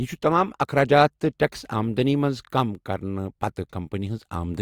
یہِ چھُ تمام اخراجات تہٕ ٹیکٔس آمدٕنی منٛز کم کرنہٕ پتہٕ کمپنی ہٕنٛزِ آمدٕنی